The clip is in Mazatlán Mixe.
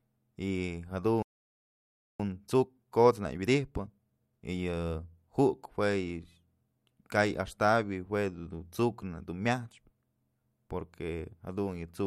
y jadun t'suk kot's nak yë widyjpë y yë ju'ukë juë yë kay axtabyë t'suk nak dun myachpë porque jadun yë t'suk